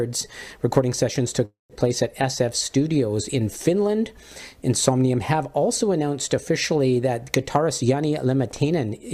Recording sessions took place at SF Studios in Finland. Insomnium have also announced officially that guitarist Jani Liimatainen